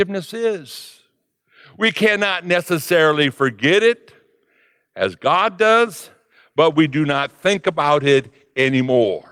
forgiveness is. We cannot necessarily forget it as God does, but we do not think about it anymore.